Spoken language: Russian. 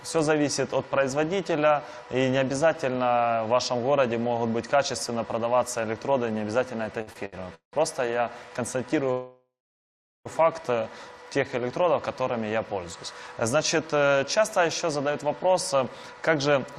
все зависит от производителя, и не обязательно в вашем городе могут быть качественно продаваться электроды, не обязательно это фирма. Просто я констатирую факт э, тех электродов, которыми я пользуюсь. Значит, э, часто еще задают вопрос, как же